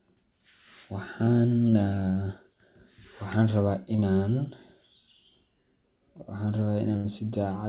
waxaan rabaa inaan si daacad